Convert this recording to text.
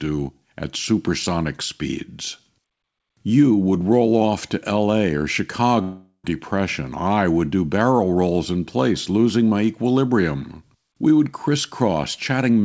do at supersonic speeds. You would roll off to L.A. or Chicago Depression. I would do barrel rolls in place, losing my equilibrium. We would crisscross, chatting